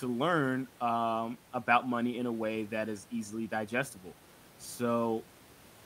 learn um, about money in a way that is easily digestible so